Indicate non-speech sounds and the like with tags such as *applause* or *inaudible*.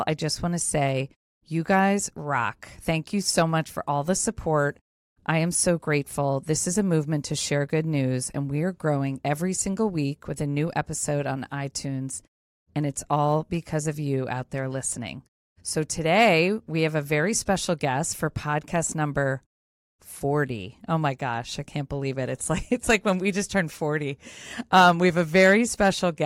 I just want to say, you guys rock. Thank you so much for all the support. I am so grateful. This is a movement to share good news, and we are growing every single week with a new episode on iTunes. And it's all because of you out there listening. So today we have a very special guest for podcast number 40. Oh my gosh, I can't believe it. It's *laughs* like it's like when we just turned 40. Um, we have a very special